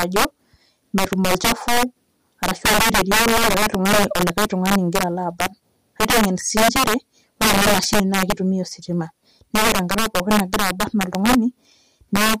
ajo metii olchafua arashu oloiterio lolikae tungani, olika e tungani igira aolo aabarn. naitegen sii nchere ore ena mashini naa kitumia osiatima. neeku ore enkata pokin nagira abarn oltungani, neeku